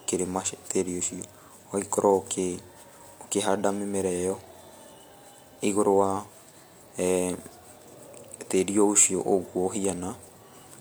ũkĩrĩma tĩri ũcio ũgagĩkorwo ũkĩhanda mĩmera ĩyo igũrũ wa tĩri ũcio ũgũo ũhiana